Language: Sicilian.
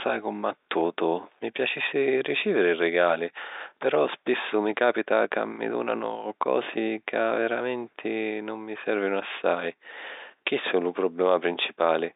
assai cummattutu. Mi piacissi ricìviri rigali, però spissu mi capita ca mi dùnanu cosi ca veramenti nun mi sèrvinu assai. Chistu è lu problema principali: